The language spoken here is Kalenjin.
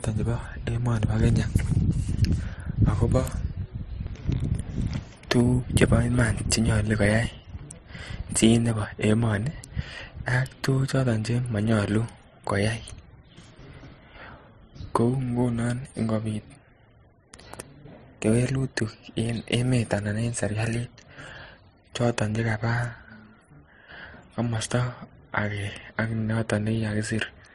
chebo emoni bo Kenya agobo tuguk chebo Iman Che nyolu koyai chi nebo emoni ak tuguk choto chemo nyolu koyai kou ngunon angot bit kewelutik en emet anan en serkalit choton Chekaba komosta noton age nekikasir